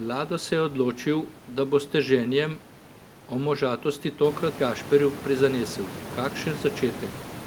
Lado se je odločil, da bo s 'teženjem' o možatosti tokrat Gašperju prizanesel: "Kakšen začetek!